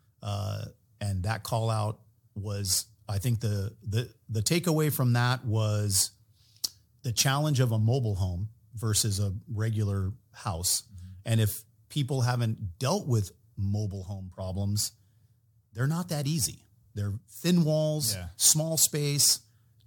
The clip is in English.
uh, and that call out was I think the the the takeaway from that was the challenge of a mobile home versus a regular house, mm-hmm. and if people haven't dealt with mobile home problems, they're not that easy. They're thin walls, yeah. small space,